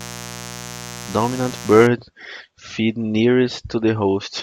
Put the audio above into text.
Dominant birds feed nearest to the host,